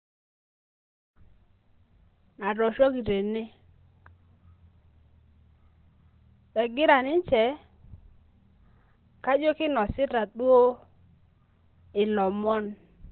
ene pisha natooshoki tene egira ninche kajo kinosita duo ilomon